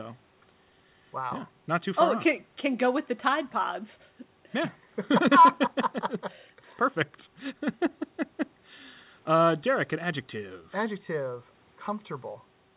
So Wow. Yeah, not too oh, far. Oh, off. can can go with the Tide Pods. Yeah. it's perfect. uh, Derek, an adjective. Adjective. Comfortable.